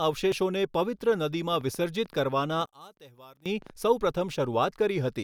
અવશેષોને પવિત્ર નદીમાં વિસર્જિત કરવાના આ તહેવારની સૌપ્રથમ શરૂઆત કરી હતી.